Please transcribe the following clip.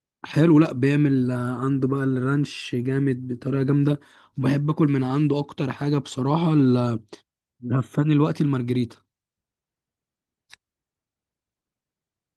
حلو لا بيعمل آه، عنده بقى الرانش جامد بطريقة جامدة وبحب اكل من عنده اكتر حاجة بصراحة ال- الهفان الوقت المارجريتا